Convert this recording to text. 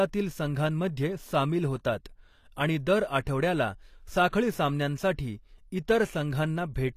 संघांमध्ये सामील होतात आणि दर आठवड्याला साखळी सामन्यांसाठी इतर संघांना